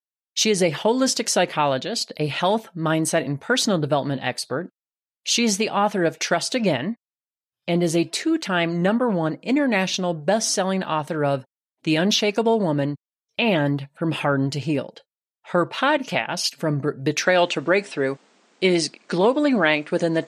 She is a holistic psychologist, a health, mindset, and personal development expert. She is the author of Trust Again and is a two time number one international best selling author of The Unshakable Woman and From Hardened to Healed. Her podcast, From Betrayal to Breakthrough, is globally ranked within the